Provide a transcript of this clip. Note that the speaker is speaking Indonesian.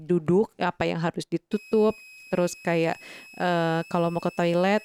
duduk apa yang harus ditutup, terus kayak uh, kalau mau ke toilet